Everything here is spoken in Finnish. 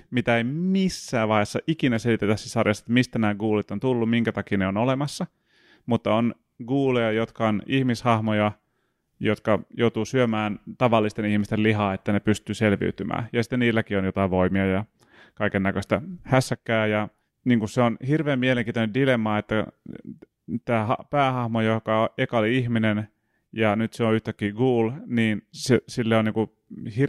mitä ei missään vaiheessa ikinä selitetä tässä sarjassa, että mistä nämä ghoulit on tullut, minkä takia ne on olemassa. Mutta on ghouleja, jotka on ihmishahmoja, jotka joutuu syömään tavallisten ihmisten lihaa, että ne pystyy selviytymään. Ja sitten niilläkin on jotain voimia ja kaiken näköistä hässäkkää. Ja niin kuin se on hirveän mielenkiintoinen dilemma, että tämä päähahmo, joka on oli ihminen, ja nyt se on yhtäkkiä ghoul, niin se, sille on niinku